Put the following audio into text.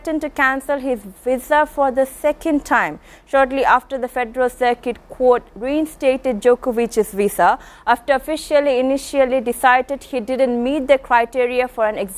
to cancel his visa for the second time. Shortly after the Federal Circuit Court reinstated Djokovic's visa, after officially initially decided he didn't meet the criteria for an